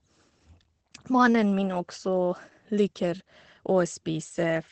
Mannen min også liker å spise